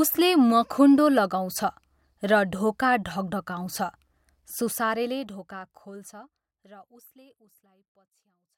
उसले मखुन्डो लगाउँछ र ढोका ढकढकाउँछ, सुसारेले ढोका खोल्छ र उसले उसलाई पछ्याउँछ।